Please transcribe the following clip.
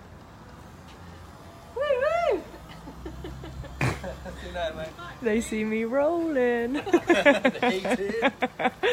Woo woo! they see me rolling. Up